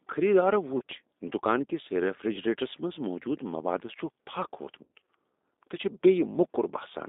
خریدارو وچھ دکان کس ریفریجریٹرس منٛز موجود موادس چھُ پھکھ ووٚتھمت تہٕ چھ بیٚیہ موٚکر باسان۔